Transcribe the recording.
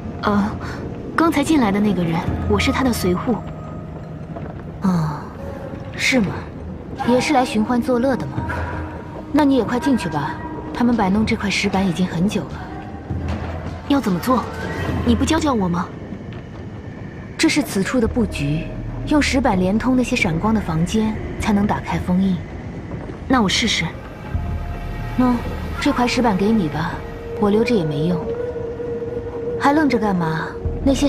呃，刚才进来的那个人，我是他的随护。哦，是吗？也是来寻欢作乐的吗？那你也快进去吧。他们摆弄这块石板已经很久了。要怎么做？你不教教我吗？这是此处的布局，用石板连通那些闪光的房间，才能打开封印。那我试试。喏，这块石板给你吧。我留着也没用，还愣着干嘛？那些